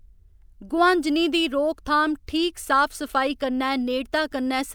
गुहांजनी दी रोक थाम ठीक साफ सफाई कन्नै नेड़ता कन्नै